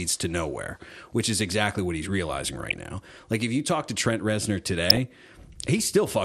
leads to nowhere, which is exactly what he's realizing right now. Like, if you talk to Trent Reznor today, he still fucking